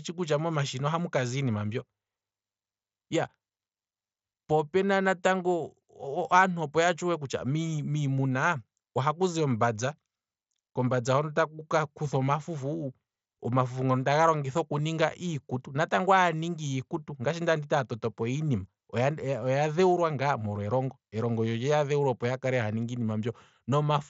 tshi kutya momashini ohamu kaza iinima yafa mbyo. Po opena natango aantu opo ya tshuwe kutya mi- mi- miimuna, ohakuzi ombanza, kombanza hono taku kakuthwa omafufu, omafufu ngono taga longithwa okuninga iikutu, natango aaningi yiiikutu ngashi kwali anditi aatoti po yiinima, oya dhewulwa ngaa molwa elongo, elongo olyo lyeya dhewula opo ya kale taya ningi iinima mbyo, nomafufu